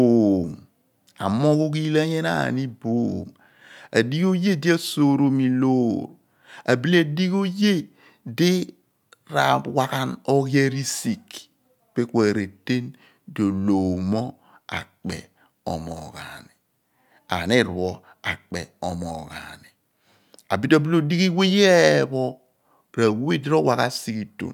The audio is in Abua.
oghilaany enaan iboom adighi oye di aso orom loor iboom abile adighe oye di ra wa ghan oghirisigh ipe pho ku areten di olhom mo akpe oomoogh ani anir pho akpe oomoogh aani bal obile odighe we eepho r'awe di ro/wa ghan sighiton